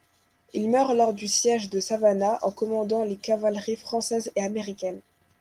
Il meurt lors du siège de Savannah en commandant les cavaleries française et américaine.